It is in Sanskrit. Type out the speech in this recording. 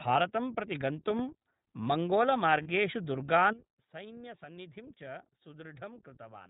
भारतं प्रति गन्तुं मङ्गोलमार्गेषु दुर्गान्, सैन्यसन्निधिं च सुदृढं कृतवान्।